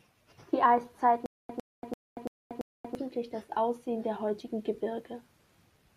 Die Eiszeiten wesentlich das Aussehen der heutigen Gebirge.